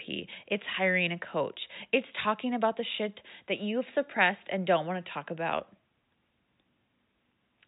It's hiring a coach. It's talking about the shit that you've suppressed and don't want to talk about.